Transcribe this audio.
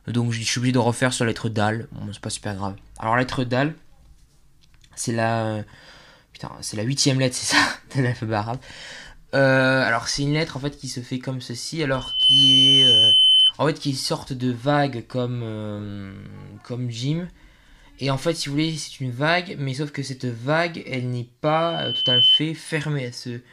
Donc je suis obligé de refaire sur la lettre dalle, bon c'est pas super grave. Alors la lettre dalle, c'est la... Euh, putain, c'est la huitième lettre, c'est ça, de l'alphabet euh, alors c'est une lettre en fait qui se fait comme ceci, alors qui est... En fait qui est sorte de vague comme... Comme Jim et en fait, si vous voulez, c'est une vague, mais sauf que cette vague, elle n'est pas euh, tout à fait fermée.